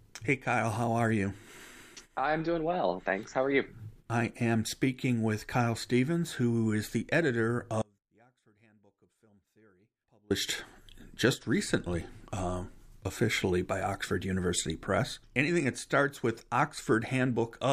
Hey, Kyle, how are you? I'm doing well, thanks. How are you? I am speaking with Kyle Stevens, who is the editor of published just recently. Uh, officially by Oxford University Press. Anything that starts with Oxford Handbook